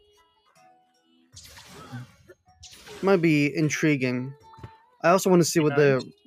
Might be intriguing. I also want to see what the